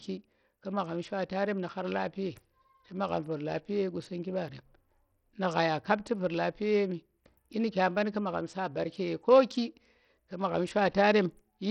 ki tu̱ magha shwata rem nu̱ khar lapiye, tu̱ magham vu̱r lapiye ye Qusonggi ɓarem nu̱ ghaya kap tu̱ vu̱r lapiye tu nu ɗyi nu̱ kya ɓan ƙu magham sa mbarke ye kooki, ƙu magham shwata rem